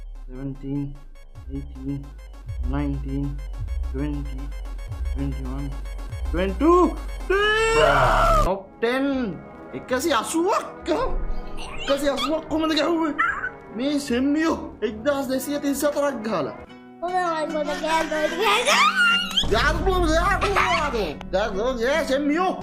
17, 18, 19, 20, 21, 22, top 10 එකසි අසුවක් එකසි අසුවක් කොමද ගැහුවේ මේ සෙම්මියෝ එක්දස් දෙසිය තිස්ස තරක් ගාලා Well, now I'm gonna get the dragon. 牙都不能牙挂的，牙都牙先瞄。